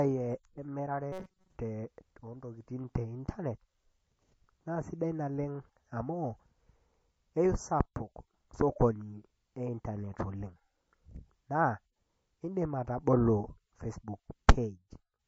emirare oontokiting teintanet, naa sidai naleng amu keisapuk sokoni enintanet naa indim atabolo Facebook page